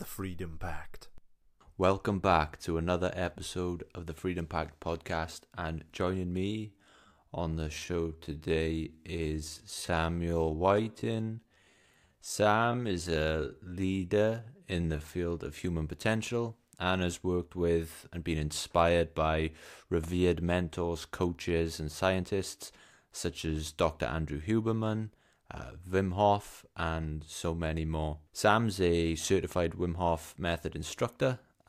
Freedom Pact. Welcome back to another episode of the Freedom Pact podcast. And joining me on the show today is Samuel Whiting. Sam is a leader in the field of human potential and has worked with and been inspired by revered mentors, coaches, and scientists such as Dr. Andrew Huberman, uh, Wim Hof, and so many more. Sam's a certified Wim Hof method instructor